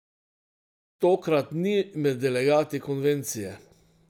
Pust tokrat ni med delegati konvencije.